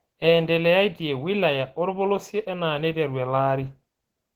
Eendeleaitie wilaya olopolosie enaa neiteru ele aari